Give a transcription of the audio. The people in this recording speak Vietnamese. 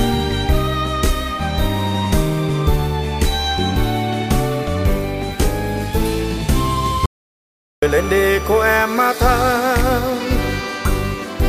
lên đi cô em mà thơm